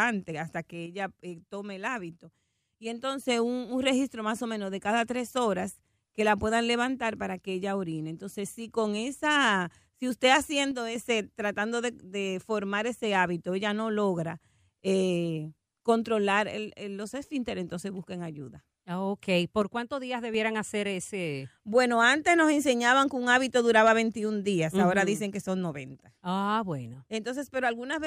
levante hasta que ella eh, tome el hábito. Y entonces un, registro más o menos de cada tres horas que la puedan levantar para que ella orine. Entonces, si con esa, si usted haciendo ese, tratando de, formar ese hábito, ella no logra eh, controlar el, los esfínteres, entonces busquen ayuda. Ah, ok, ¿por cuántos días debieran hacer ese? Bueno, antes nos enseñaban que un hábito duraba 21 días, ahora dicen que son 90. Ah, bueno. Entonces, pero algunas